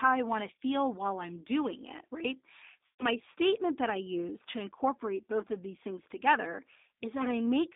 how I want to feel while I'm doing it, right? So, my statement that I use to incorporate both of these things together is that I make